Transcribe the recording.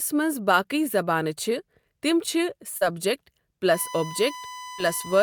منٛز باقٕے زبانہٕ چھِ تِم چھِ سبجیٚکٹ پلس اوٚبجیٚکٹ پلس ؤرٕب